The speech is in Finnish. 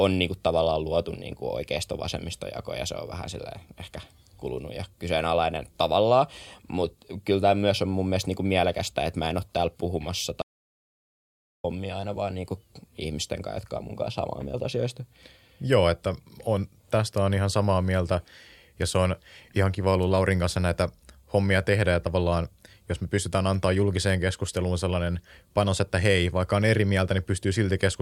on niin kuin tavallaan luotu niin oikeisto-vasemmistojako ja se on vähän silleen ehkä kulunut ja kyseenalainen tavallaan, mutta kyllä tämä myös on mun mielestä niinku mielekästä, että mä en ole täällä puhumassa tai hommia aina vaan niinku ihmisten kanssa, jotka on mun kanssa samaa mieltä asioista. Joo, että on, tästä on ihan samaa mieltä ja se on ihan kiva ollut Laurin kanssa näitä hommia tehdä ja tavallaan jos me pystytään antaa julkiseen keskusteluun sellainen panos, että hei, vaikka on eri mieltä, niin pystyy silti